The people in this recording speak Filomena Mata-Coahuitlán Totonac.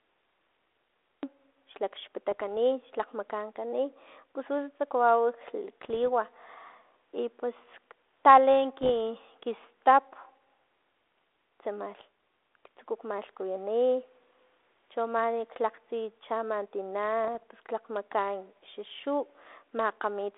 xlakxpatakani, xlakgmakankani, pus utsatsa kawau kliwa i pus talee ki- kistap tsamalh tsukulh malhkuyuni, cho manik laktsi chama tina pus lakgmakaa xa xuw makgami